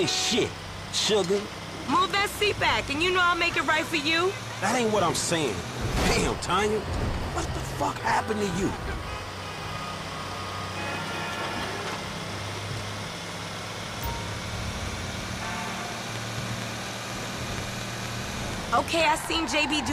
shit, sugar. Move that seat back, and you know I'll make it right for you. That ain't what I'm saying. Damn, Tonya. What the fuck happened to you? Okay, I seen JB do this